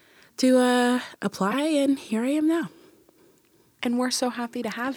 to uh, apply and here I am now and we're so happy to have